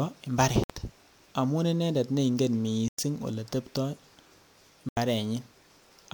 imbaret amun inendet ne ingen missing ole tepto imbarenyin